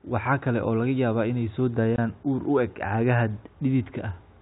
Waxa kale oo laga yaabaa inay soo daayaan ur u eg cagaha dhididka ah.